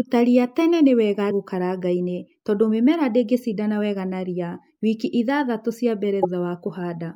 Kûruta ria tene ni wega Njūgū karangainï tondû mïmera ndïngïshindana wega na ria wili ithathatû cia mblele thurha wa kûhanda.